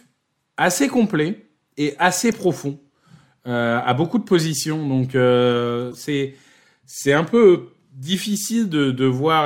assez complet et assez profond à beaucoup de positions. Donc, c'est c'est un peu difficile de, voir